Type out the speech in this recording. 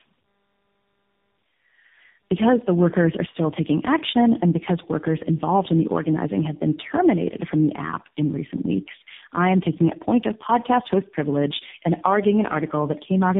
Because the workers are still taking action and because workers involved in the organizing have been terminated from the app in recent weeks, I am taking a point of podcast host privilege and arguing an article that came out